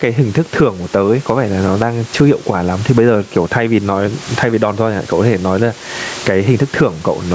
cái hình thức thưởng của tớ ấy, có vẻ là nó đang chưa hiệu quả lắm thì bây giờ kiểu thay vì nói thay vì đòn roi này, cậu có thể nói là cái hình thức thưởng của cậu nó